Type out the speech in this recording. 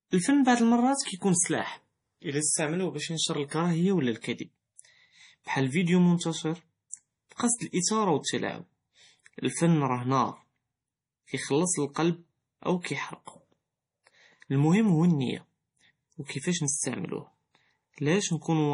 אלפנ בעד אלמראת קיקום סלאח אלא סטעמלוה בש ינשר אלכרהיה ולה אלכדב כחאל ווידאו מונתשר בקצב אלאת'רה ואלתלאעב. אלפנ ראה נאר קיחלס אללבב או קיחרקוה אלמهم הואא אלניה וכיפאש נסטעמלוה לאש ניקונו